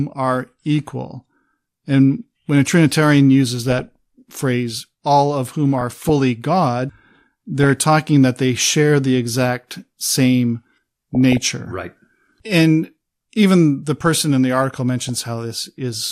are equal. And when a Trinitarian uses that phrase, all of whom are fully God, they're talking that they share the exact same nature. Right. And even the person in the article mentions how this is